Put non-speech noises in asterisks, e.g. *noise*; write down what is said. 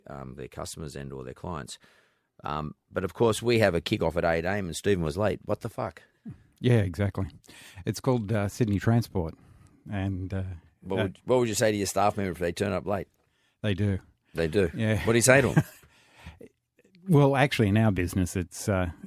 um, their customers and or their clients. Um, but of course, we have a kick off at eight am, and Stephen was late. What the fuck? Yeah, exactly. It's called uh, Sydney Transport, and uh, what, uh, would, what would you say to your staff member if they turn up late? They do. They do. Yeah. What do you say to them? *laughs* well, actually, in our business, it's uh,